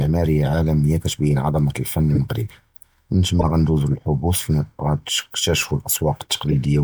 מִעמָארִיָּה עָלָמִיָּה, קִתְבִּין עֻזְמַת הַפֻּןּ הַמַּרְבִּגִּי. וּמִתַּמָּא גַּאנְדּוּזוּ לַלְחֻבּוּס פִיֵן גַּתְקִתַּאשְפּוּוּ אַלְאָסְוּאק אַלְתַקְלִידִיָּה